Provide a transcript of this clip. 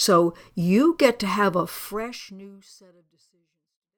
So you get to have a fresh new set of decisions